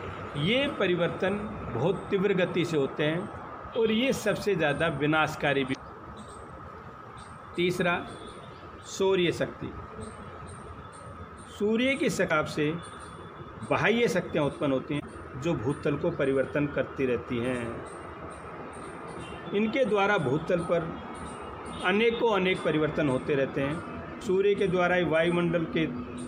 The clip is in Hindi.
ये परिवर्तन बहुत तीव्र गति से होते हैं और ये सबसे ज़्यादा विनाशकारी भी तीसरा सौर्य शक्ति सूर्य की शक्ति ताप से बाह्य शक्तियाँ उत्पन्न होती हैं जो भूतल को परिवर्तन करती रहती हैं इनके द्वारा भूतल पर अनेकों अनेक परिवर्तन होते रहते हैं सूर्य के द्वारा ही वायुमंडल के